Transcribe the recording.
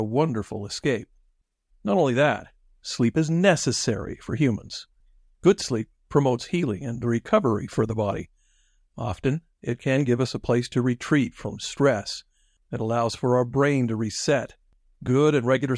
wonderful escape. Not only that, sleep is necessary for humans. Good sleep promotes healing and recovery for the body. Often, it can give us a place to retreat from stress. It allows for our brain to reset. Good and regular